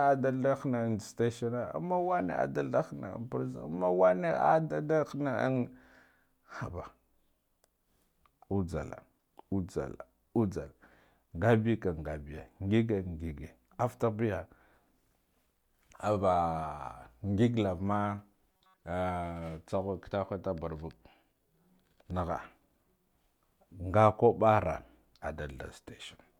adalda hanna an station amma wane adalda hannan parzan, amma wame an haba uzalla uzallah ngabikam ngabiye ngigen ngige afkabiya anba ngig lavan mu ah tsakhu kitakwe da barbug nagha nga kubbara adalda setation